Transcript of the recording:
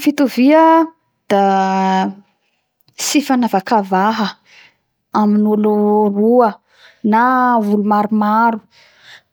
fitovia da tsy fanavakavaha amy nolo roa na olo maromaro